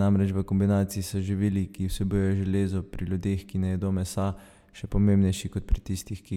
namreč v kombinaciji s živili, ki vsebujejo železo, pri ljudeh, ki ne jedo mesa, še pomembnejši kot pri tistih, ki